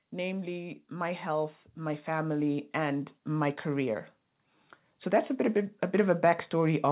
namely my health, my family, and my career. So that's a bit, a bit, a bit of a backstory of